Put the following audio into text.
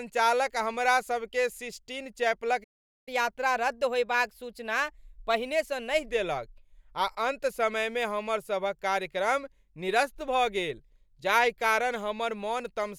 सञ्चालक हमरासभकेँ सिस्टीन चैपलक यात्रा रद्द होयबाक सूचना पहिनेसँ नहि देलक आ अन्त समयमे हमरसभक कार्यक्रम निरस्त भऽ गेल, जाहि कारण हमर मन